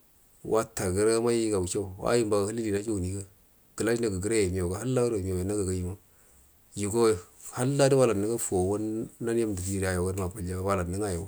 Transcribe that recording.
wataguru imaiga wushe wai mbaga hilili najuguniga glass nagəgəraiya imcuga hallado imeuyo nagagai ima gago hallado walannu nga pouwa nanə yumdə shiga di ayauganma akutiya walannu nga ayau